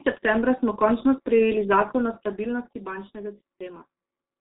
septembra smo končno sprejeli zakon o stabilnosti bančnega sistema.